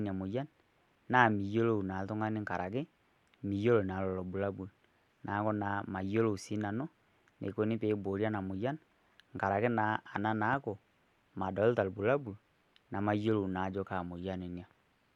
eena mueyian, naa miyiolou naa oltung'ani nkaraki, miyiolo naa lelo bulabul. Naaku naa mayiolo naa sinanu eneiko peyie eiboori eena mueyian, nkaraki naa eena naaku, madolta irbulabul nemayiolo naa aajo kaa mueyian iina.